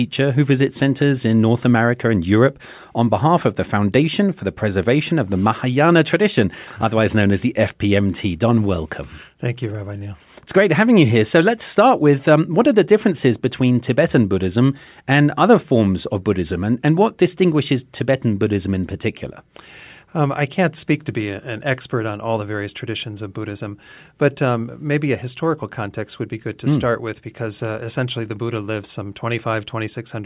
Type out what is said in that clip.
teacher who visits centres in North America and Europe on behalf of the Foundation for the Preservation of the Mahayana Tradition, otherwise known as the FPMT. Don, welcome. Thank you, Rabbi Neil. It's great having you here. So let's start with um, what are the differences between Tibetan Buddhism and other forms of Buddhism, and, and what distinguishes Tibetan Buddhism in particular? Um, I can't speak to be a, an expert on all the various traditions of Buddhism, but um, maybe a historical context would be good to mm. start with because uh, essentially the Buddha lived some 25, 2600